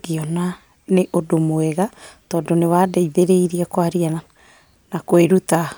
ngĩona nĩ ũndũ mwega, tondũ nĩwandeithĩrĩirie kwaria na kwĩruta